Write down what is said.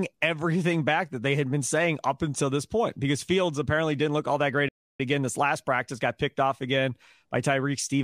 everything back that they had been saying up until this point because Fields apparently didn't look all that great again. This last practice got picked off again by Tyrique